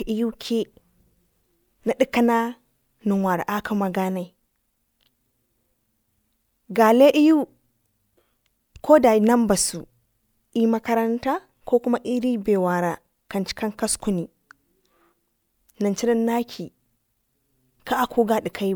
iyuke nadikanan nen wara akimagannai gale iyu koda nanbasu i'makaranta kokuma i'bewara kanci kan kasukuni nanci nan naki ki akuga nai dikayu